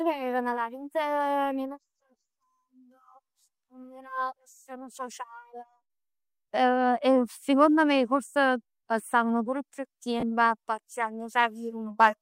erano verament è 'na questione social. E sicondo me fors passavan pur chiù tiemp a pazzià.